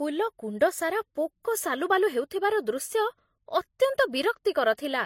ଫୁଲ କୁଣ୍ଡ ସାରା ପୋକ ସାଲୁବାଲୁ ହେଉଥିବାର ଦୃଶ୍ୟ ଅତ୍ୟନ୍ତ ବିରକ୍ତିକର ଥିଲା।